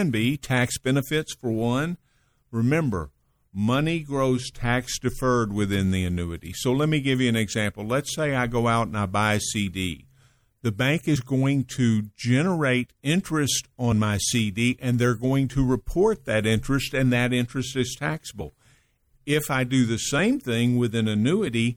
be tax benefits for one. Remember, money grows tax deferred within the annuity. So let me give you an example. Let's say I go out and I buy a CD. The bank is going to generate interest on my CD and they're going to report that interest, and that interest is taxable. If I do the same thing with an annuity,